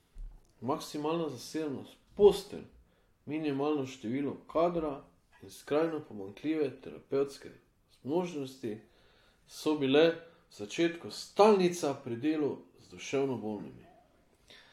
Maksimalna zasedenost postelj, minimalno število kadra in skrajno pomanjkljive terapevtske zmožnosti so bile v začetku stalnica pri delu z duševno bolnimi.